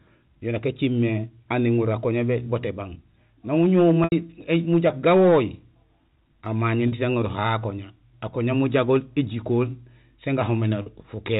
yo nak écimé aan éŋorul akoña boot ébang. Nang uñoow may mujaak gawooy, amañéén diit aŋorul ahu akoña. Akoña mujagool éjikohol sén gahoménoor fukélum